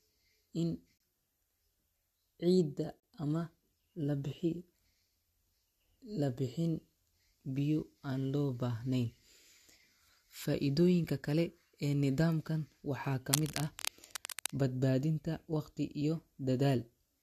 ciidda ama labi la bixin biyo aan loo baahnayn. Faa’iidooyinka kale ee nidaamkan waxaa ka mid ah: badbaadinta waqti iyo dadaal,